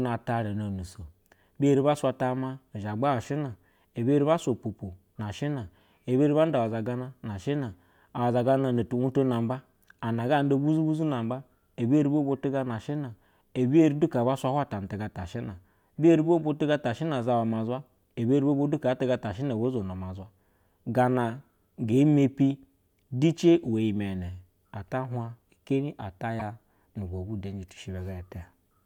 na tare ono nuso lemi ba swa tamati zagba ashina usehba zwa pupin ashina gana ashina awaza gwa ono lampo namba ana ga auda buzobuzo namba, ebi eri bavotiga na ashina ebi eri lega ba swa jwata na tiga ta shina bi eri bovo tiga ta shina zuwa ma zwa ebi eri ka bovo tiga ta shina bu zono makwa gana, genoake the we ime ya ata hwa kei ata iya nus lobutu shi iba ge te.